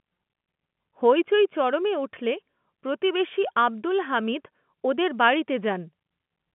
হইচই চরমে উঠলে প্রতিবেশী আবদুল হামিদ, ওদের বাড়িতে যান